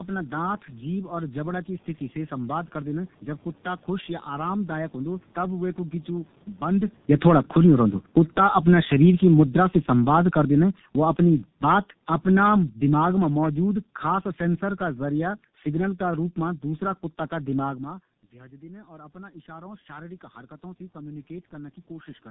अफणा दाँत, जीभ और जबड़ा की स्तिथि से संवाद करदिन। ज़ब कुत्ता खुश या आरामदायक होंदु तब विकू गिचू बंद या थोड़ा खुल्यूं रंदु। कुत्ता अफणा शरीर की मुद्रा से संवाद करदिन। वू अफणी बात अफणा दिमाग़ मा मौजूद खास सेंसर का जरिया सिग्नल का रूप मा दूसरा कुत्ता का दिमाग़ मा भेजदिन। और अफणा इशारों और शारीरिक हरकतों से कम्युनिकेट करना की कोशिश